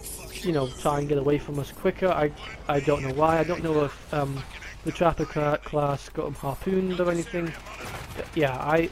you know, try and get away from us quicker, I I don't know why. I don't know if um, the Trapper class got him harpooned or anything. But yeah, I,